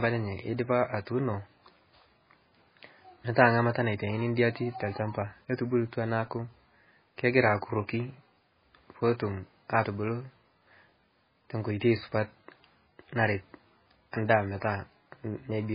lenyee eidipa atuno metaa nghamata naitaini ndeiti talshampa kotubulutua naaku kegiraa akurokii pootumatubuluu tonkoitei supat naret ndaa metaa